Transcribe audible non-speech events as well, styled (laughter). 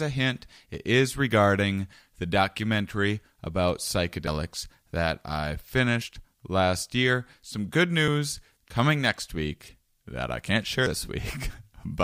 a hint it is regarding the documentary about psychedelics that I finished last year. Some good news coming next week that I can't share this week. (laughs)